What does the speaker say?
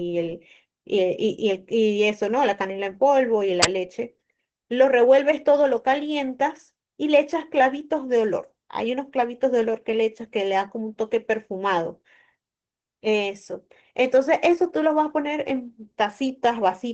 y el, y, y- y el- y eso, ¿no? La canela en polvo y la leche. Lo revuelves todo, lo calientas y le echas clavitos de olor. Hay unos clavitos de olor que le echas que le dan como un toque perfumado. Eso. Entonces, eso tú los vas a poner en tacitas, vasitos